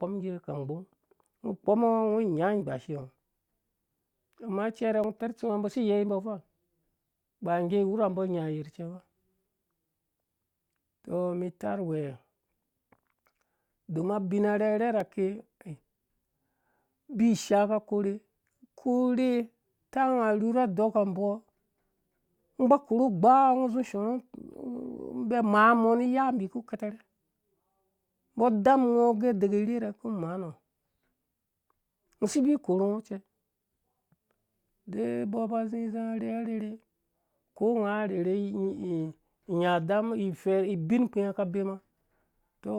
kpɔmngge ka gbɔng ngɔ kpɔm ngge ngɔ nya gbashe ngɔ amma cɛrɛ ngɔ tarh tsuwa mbɔ si yei mbɔ fa ba nge whurha mbɔ inya yerh cɛ ba men tar uwɛ domin abina rhɛrhɛ rake bi ishaa ka korhe korhe taɔ ngɔ ng arhu na doka mbɔ ba korhu ugbawɔ ngɔ zu shɔrhu mbi amma mɔ dam ngɔ gɛ deki rhirhɛ ku manɔ ngɔ si vu korhu ngɔ cɛ de mbɔ ba zi za rherha rherha ko nga rherha inya dama ifɛrhi ubin kpii ngɔ ka bema tɔ